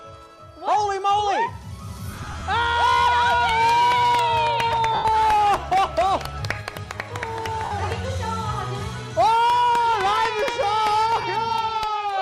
What? Holy moly! What?